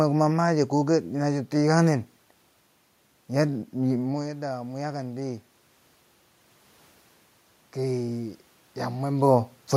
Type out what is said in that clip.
mwe mam make ko fe nachi tikang nen, yad- m- mwi yaakenti ki yam mwembo fo